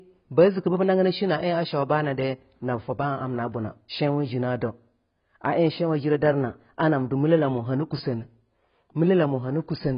bazi kii bu bii nagina shina en a shaw shiwun jii na dau a en shiwa jira daura ni na or nam dwa mile lamu hani kusseneh,